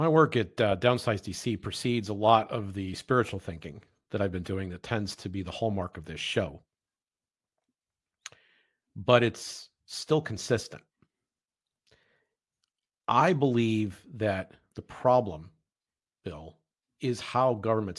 My work at uh, Downsize DC precedes a lot of the spiritual thinking that I've been doing that tends to be the hallmark of this show but it's still consistent. I believe that the problem, Bill, is how government